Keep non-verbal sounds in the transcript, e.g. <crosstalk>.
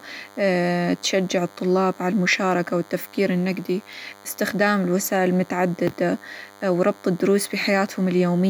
<hesitation> تشجع الطلاب على المشاركة، والتفكير النقدى، استخدام الوسايل المتعددة، وربط الدروس بحياتهم اليومية،